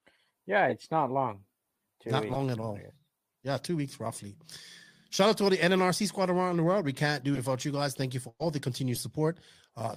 Yeah, it's not long. Two Not weeks, long at all. Yeah, two weeks roughly. Shout out to all the NNRC squad around the world. We can't do without you guys. Thank you for all the continued support. Uh,